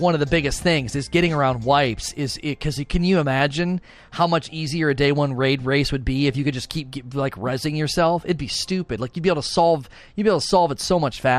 one of the biggest things is getting around wipes. Is because can you imagine how much easier a day one raid race would be if you could just keep get, like resing yourself? It'd be stupid. Like you'd be able to solve you'd be able to solve it so much